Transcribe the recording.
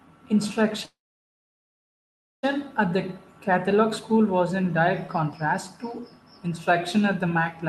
Instruction at the Catholic school was in direct contrast to instruction at the "maktab".